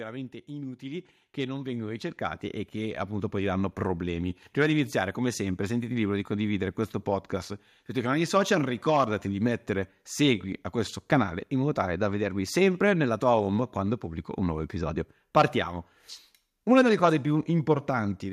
veramente inutili che non vengono ricercati e che appunto poi danno problemi. Prima di iniziare, come sempre, sentiti libero di condividere questo podcast sui tuoi canali social, ricordati di mettere segui a questo canale in modo tale da vedervi sempre nella tua home quando pubblico un nuovo episodio. Partiamo! Una delle cose più importanti